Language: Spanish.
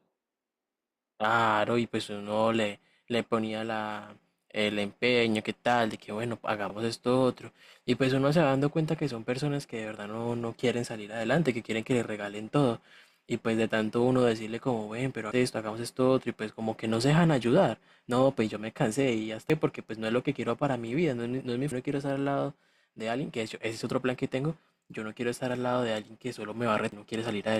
Claro, y pues uno le, le ponía la, el empeño, qué tal, de que bueno, hagamos hagamos esto otro. Y pues uno se va dando cuenta que son personas que de verdad no, no quieren salir adelante, que quieren que le regalen todo. Y pues de tanto uno decirle como, ven, pero esto, hagamos esto otro, y pues como que no se dejan ayudar. No, pues yo me cansé y hasta porque pues no es lo que quiero para mi vida, no es, mi- no es mi no quiero estar al lado de alguien, que eso- ese es otro plan que tengo. Yo no quiero estar al lado de alguien que solo me va a retrasar no quiere salir